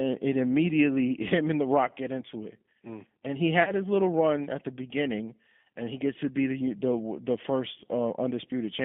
and it immediately him and The Rock get into it. Mm. And he had his little run at the beginning, and he gets to be the the the first uh, undisputed